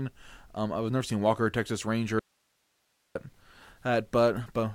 Um, I've never seen Walker Texas Ranger That, but but